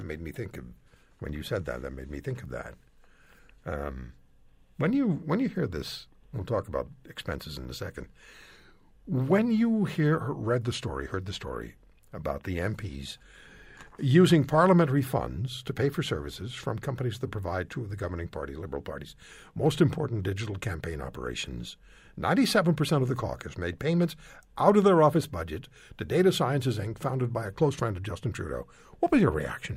made me think of when you said that. That made me think of that. Um, when you when you hear this, we'll talk about expenses in a second. When you hear read the story, heard the story about the MPs using parliamentary funds to pay for services from companies that provide two of the governing party, Liberal Party's most important digital campaign operations. 97% of the caucus made payments out of their office budget to Data Sciences Inc., founded by a close friend of Justin Trudeau. What was your reaction?